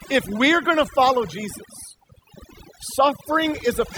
if we're gonna follow Jesus, suffering is a